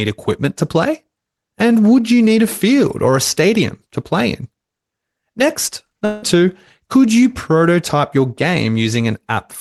equipment to play? And would you need a field or a stadium to play in? Next, two, could you prototype your game using an app